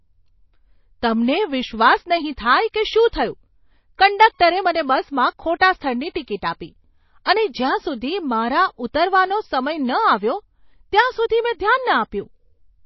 તમને વિશ્વાસ નહીં થાય કે શું થયું! કંડક્ટરે મને બસમાં ખોટા સ્થળની ટિકિટ આપી, અને જ્યાં સુધી મારા ઉતરવાનો સમય ન આવ્યો ત્યાં સુધી મેં ધ્યાન ન આપ્યું!